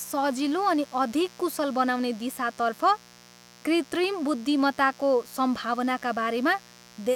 सजिलो अनि अधिक कुशल बनाउने दिशातर्फ कृत्रिम बुद्धिमत्ताको सम्भावनाका बारेमा